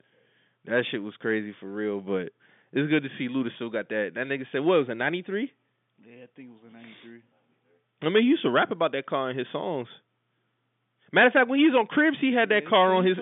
That shit was crazy for real, but it's good to see Luda still got that. That nigga said, "What was a '93?" Yeah, I think it was a '93. I mean, he used to rap about that car in his songs. Matter of fact, when he was on Cribs, he had that yeah, car on his